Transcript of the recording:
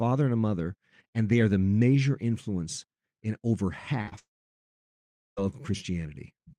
father and a mother, and they are the major influence in over half evangelical Christianity.